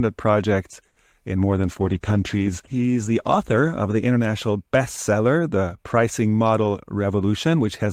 projects in more than 40 countries. He's the author of the international bestseller, The Pricing Model Revolution, which has